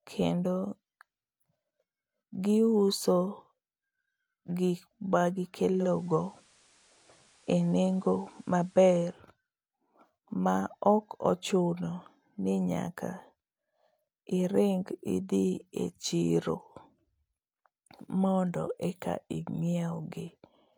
kendo giuso gik magikelogo e nengo maber ma ok ochuno ni nyaka iring idhi e chiro mondo eka inyiewgi gi